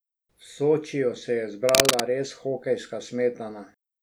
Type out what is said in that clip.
V Sočiju se je zbrala res hokejska smetana.